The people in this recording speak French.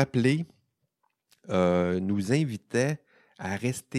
rappeler, nous invitait à rester